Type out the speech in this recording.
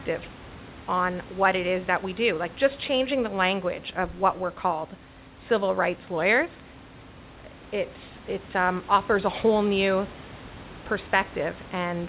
on what it is that we do. Like, just changing the language of what we're called civil rights lawyers. It it um, offers a whole new perspective, and